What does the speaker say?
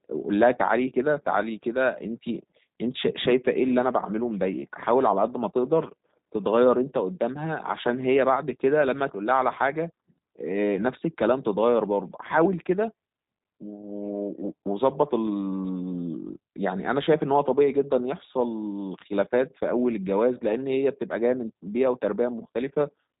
قول لها تعالي كده تعالي كده انت انت شا- شايفه ايه اللي انا بعمله مضايقك حاول على قد ما تقدر تتغير انت قدامها عشان هي بعد كده لما تقول لها على حاجه اه، نفس الكلام تتغير برضه حاول كده و- و- وظبط ال... يعني انا شايف ان هو طبيعي جدا يحصل خلافات في اول الجواز لان هي بتبقى جايه من بيئه وتربيه مختلفه